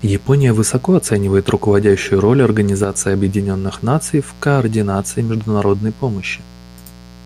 Япония высоко оценивает руководящую роль Организации Объединенных Наций в координации международной помощи.